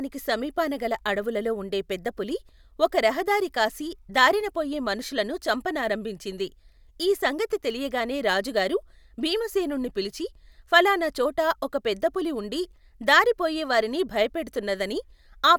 సమీపాన గల అడవులలో ఉండే పెద్దపులి ఒక రహదారి కాసి దారిన పొయ్యే మనుషులను చంపనారంభించింది. ఈ సంగతి తెలియగానే రాజుగారు భీమసేనుణ్ణి పిలిచి, ఫలానా చోట ఒక పెద్దపులి ఉండి దారి పోయే వారిని భయపెడుతున్నదనీ, ఆ